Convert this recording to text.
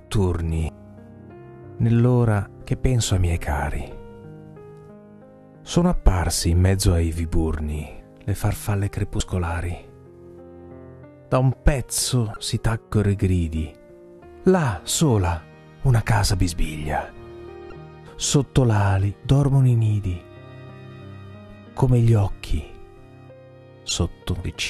notturni nell'ora che penso ai miei cari. Sono apparsi in mezzo ai viburni le farfalle crepuscolari. Da un pezzo si tacquero i gridi. Là, sola, una casa bisbiglia. Sotto l'ali dormono i nidi, come gli occhi sotto le